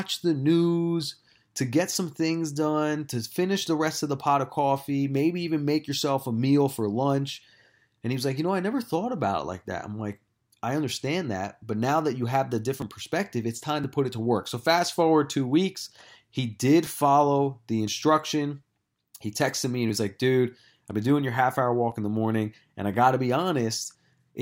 the news, to get some things done, to finish the rest of the pot of coffee, maybe even make yourself a meal for lunch. And he was like, you know, I never thought about it like that. I'm like, I understand that, but now that you have the different perspective, it's time to put it to work. So fast forward two weeks, he did follow the instruction. He texted me and he was like, dude, I've been doing your half hour walk in the morning, and I gotta be honest,